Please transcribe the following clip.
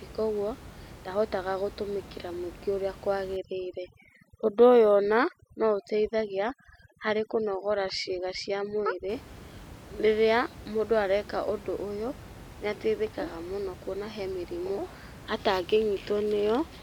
kuoguo, ndahotaga gũtũmĩkĩra mũingĩ ũrĩa kwagĩrĩire. Ũndũ ũyũ ona no ũteithagia harĩ kũnogora ciĩga cia mwĩrĩ, rĩrĩa mũndũ areka ũndũ ũyũ nĩateithĩkaga mũno kuona he mĩrimũ atangĩnyitwo nĩyo